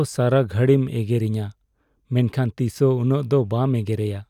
ᱥᱟᱨᱟ ᱜᱷᱩᱲᱤᱢ ᱮᱜᱮᱨᱤᱧᱟ ᱢᱮᱱᱠᱷᱟᱱ ᱛᱤᱥᱦᱚᱸ ᱚᱱᱟᱦ ᱫᱚ ᱵᱟᱢ ᱮᱜᱮᱨᱤᱭᱟ ?